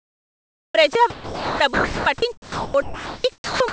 ప్రజా విద్యను ప్రభుత్వం పట్టించుకోకపోవడం చూస్తే కోపం